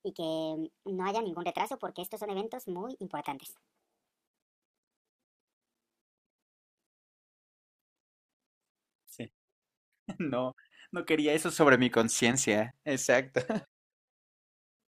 y que mm, no haya ningún retraso, porque estos son eventos muy importantes. Sí, no, no quería eso sobre mi conciencia. Exacto.